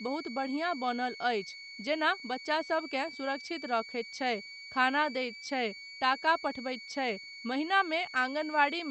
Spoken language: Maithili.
बहुत बढ़िऑं बनल अच्छी जेना बच्चासबकेँ सुरक्षित रखैत छै , खाना दैत छै, टाका पठबैत छै, महिनामे आङ्गनबाड़ीमे